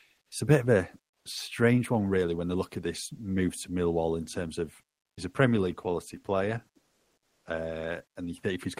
It's a bit of a strange one, really, when they look at this move to Millwall in terms of he's a Premier League quality player, uh, and you think if he's